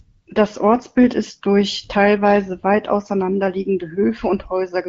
Das Ortsbild ist durch teilweise weit auseinanderliegende Höfe und Häuser